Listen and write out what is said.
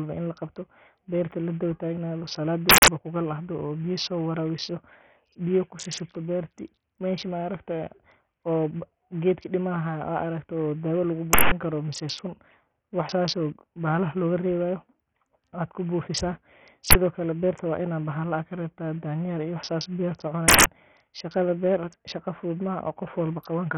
walbo in laqabto, berta la dawa tagnadho, saladi walbo ku kalahdo biya so warawiso , biyo kushushubto berti, oo geedki dimani hayo aad aragto dawa lagu bufin karo mase sun wax sas oo bahalah loga rawayo aad ku bufisa, sithokale berta waa in aad karebta danyerka iyo wax sas oo berta cunayan, shaqada beer shaaqa fuduud maaha oo qof walba qawan